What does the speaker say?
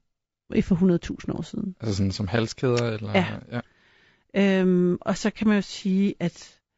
for 100.000 år siden. Altså sådan som halskæder? Eller, ja. ja. Øhm, og så kan man jo sige, at